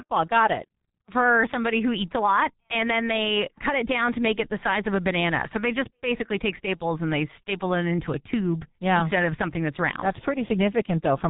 Football. Got it. For somebody who eats a lot. And then they cut it down to make it the size of a banana. So they just basically take staples and they staple it into a tube yeah. instead of something that's round. That's pretty significant, though, from